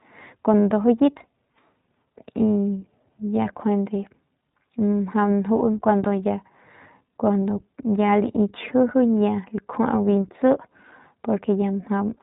kun ndujuyet y ya njuande mjau njun ya kuandu ya lai tchjijiñ ya kjuaut biu ntsi porque ya mjang